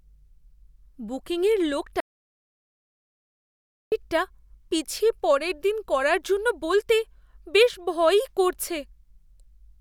বুকিংয়ের লোকটাকে টিকিটটা পিছিয়ে পরের দিন করার জন্য বলতে বেশ ভয়ই করছে!